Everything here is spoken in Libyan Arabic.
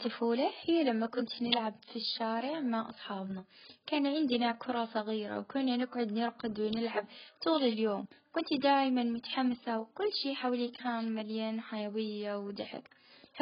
وجت كنا نلعب بالتراب فى الحوش ونبنوا كيف جصور صغيرة كنت حاسة روحي مهندسة صغيرة يعني والضحك